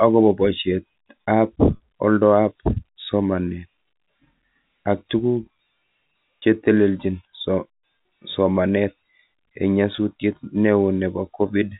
akobo boishetab oldoab somanet ak tuguk chetelchin somanet eng nyasutiet neo nebo